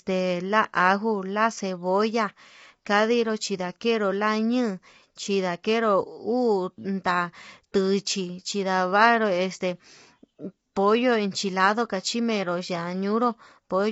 este la ajo la cebolla kandiro chi nakeru na'a ñon, xhindakeru uu nda'a tuchi chindavaru este, pollo enchilando kachi menró ya'á ñuru pollo